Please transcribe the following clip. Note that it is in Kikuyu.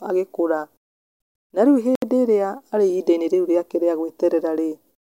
agĩkũra, na rĩũ hindĩ ĩrĩa arĩ ihindainĩ rĩu rĩake rĩa gweterera rĩ,